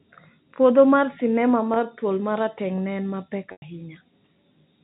puodho sinema mar ''thuol marateng`'' neen tem mapek ahinya.